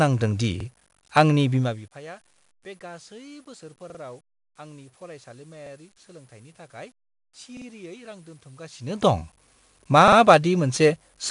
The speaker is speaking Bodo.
सोमोनांदों दि आंनि बिमा-बिफाया बे गासै बोसोरफोराव आंनि फरायसालिमायारि सोलोंथायनि थाखाय सिरियै रां दोनथुमगासिनो दं। माबादि मोनसे